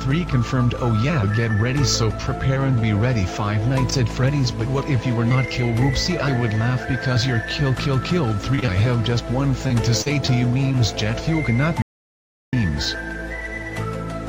3 confirmed. Oh yeah, get ready. So prepare and be ready. Five Nights at Freddy's. But what if you were not killed? Whoopsie, I would laugh because you're kill kill killed. 3 I have just one thing to say to you memes. Jet fuel cannot beams.